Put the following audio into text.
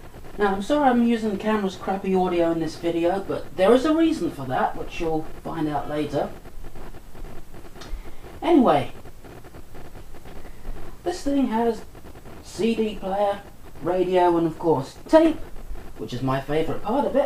Now, I'm sorry I'm using the camera's crappy audio in this video, but there is a reason for that, which you'll find out later. Anyway, this thing has CD player, radio, and of course tape, which is my favourite part of